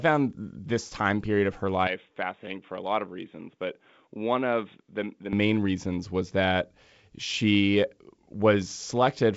found this time period of her life fascinating for a lot of reasons, but one of the the main reasons was that she was selected